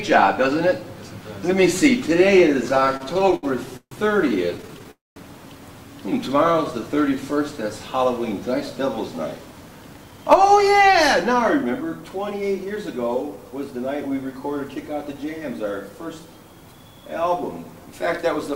job, doesn't it? Yes, it does. Let me see. Today is October 30th. Hmm, tomorrow's the 31st. That's Halloween. Nice Devil's Night. Oh, yeah! Now I remember. 28 years ago was the night we recorded Kick Out the Jams, our first album. In fact, that was the